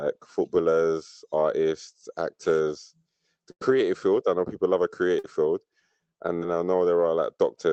footballers, artists, actors, the creative field. I know people love a creative field. And then I know there are like doctors